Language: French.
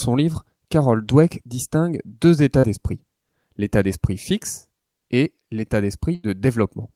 son livre, Carol Dweck distingue deux états d'esprit, l'état d'esprit fixe et l'état d'esprit de développement.